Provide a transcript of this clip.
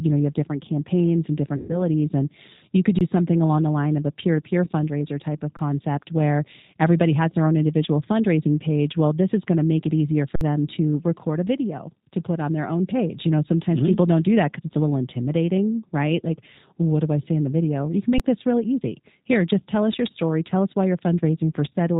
you know, you have different campaigns and different abilities, and you could do something along the line of a peer to peer fundraiser type of concept where everybody has their own individual fundraising page. Well, this is going to make it easier for them to record a video to put on their own page. You know, sometimes mm-hmm. people don't do that because it's a little intimidating, right? Like, well, what do I say in the video? You can make this really easy. Here, just tell us your story, tell us why you're fundraising for said